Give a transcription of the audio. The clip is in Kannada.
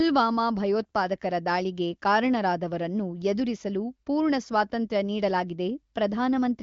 ಪುಲ್ವಾಮಾ ಭಯೋತ್ಪಾದಕರ ದಾಳಿಗೆ ಕಾರಣರಾದವರನ್ನು ಎದುರಿಸಲು ಪೂರ್ಣ ಸ್ವಾತಂತ್ರ್ಯ ನೀಡಲಾಗಿದೆ ಪ್ರಧಾನ